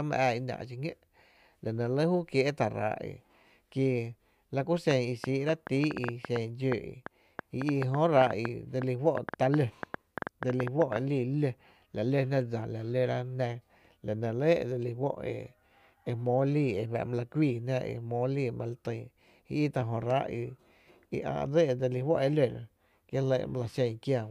ää í’ náá’ xiñó’ la nɇ jú´pu kiee’ tá’ ráá’ i kie la ku xen i xii’raá´’ tíí’ i xin dxóó’ i i i jö ráá’ i dse li juo’ ta ló, la re lɇ jmⱥⱥ jná dsa la nɇ re lɇ dse lí fó’ e ló e jmoo lii e fá’ my lɇ kuii jná e jmóó lii e my la tyn i i tá’ jö ráá’ i ä’ dse lí fó’ e ló ga, ki jli’ my la xen kiää